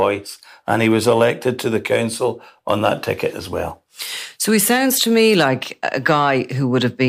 voice, and he was elected to the council on that ticket as well. So he sounds to me like a guy who would have